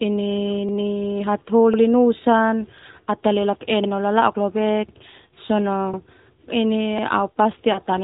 nai hataholi nusan au talelek eno lalaok sona au atane